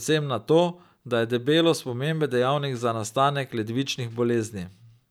predvsem na to, da je debelost pomemben dejavnik za nastanek ledvičnih bolezni.